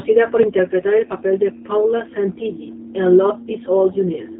Conocida por interpretar el papel de Paula Santilli en "Love is all you need?